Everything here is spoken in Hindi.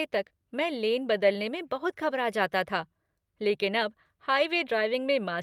तक मैं लेन बदलने में बहुत घबरा जाता था, लेकिन अब हाईवे ड्राइविंग में